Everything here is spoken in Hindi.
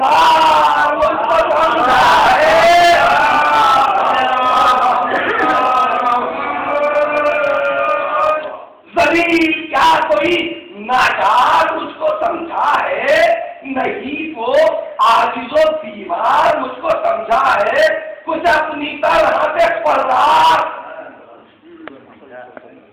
मुझको समझा है क्या कोई नाकार मुझको समझा है नहीं तो आज जो बीमार मुझको समझा है कुछ अपनी तरह से फरार